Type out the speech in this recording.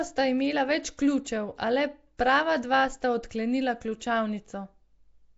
sta imela več ključev, a le prava dva sta odklenila ključavnico.